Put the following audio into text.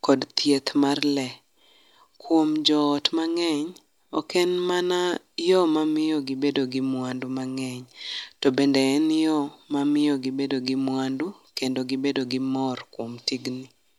kod thieth mar lee. Kuom joot mang'eny, ok en mana yo mamiyo gibedo gi mwandu mang'eny to bende en yo mamiiyo gibedo gi mwandu to gibedo gi mor kuom tijni.